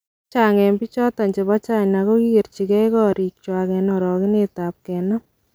Chechang' en bichoton chebo China kokigerchigei korik chwa en orogenet ab kenam.